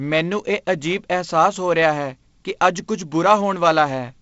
ਮੈਨੂੰ ਇਹ ਅਜੀਬ ਅਹਿਸਾਸ ਹੋ ਰਿਹਾ ਹੈ ਕਿ ਅੱਜ ਕੁੱਝ ਬੁਰਾ ਹੋਣ ਵਾਲਾ ਹੈ।